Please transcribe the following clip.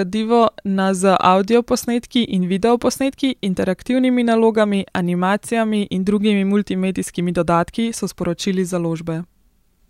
gradivo na z avdioposnetki in videoposnetki, interaktivnimi nalogami, animacijami in drugimi multimedijskimi dodatki, so sporočili z založbe.